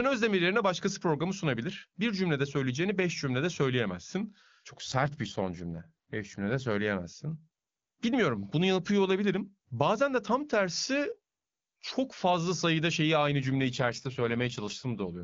Özdemir yerine başkası programı sunabilir. Bir cümlede söyleyeceğini beş cümlede söyleyemezsin. Çok sert bir son cümle. Beş cümlede söyleyemezsin. Bilmiyorum bunu yapıyor olabilirim. Bazen de tam tersi çok fazla sayıda şeyi aynı cümle içerisinde söylemeye çalıştım da oluyor.